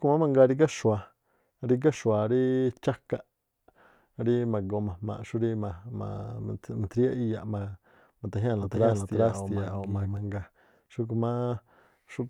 má mangaa rígá xua̱a rigá xua̱a ríí chákaꞌ rí ma̱jmaaꞌ xurí ma- ma̱jmaaꞌ mithriyá iyaꞌ mitha̱jñáa̱ la trástiaa̱ꞌ o̱ ma̱gi̱i̱n mangaa, xúꞌkhu̱